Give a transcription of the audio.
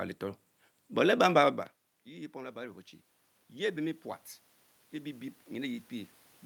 ensa lelor, but leba ba-ba-ba yie yeh pomu laba iruokie-chie yeh beh meech punt florbre nyin the f eyir pie, but